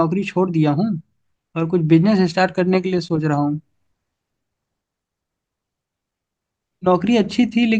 नौकरी छोड़ दिया हूँ और कुछ बिजनेस स्टार्ट करने के लिए सोच रहा हूँ नौकरी अच्छी थी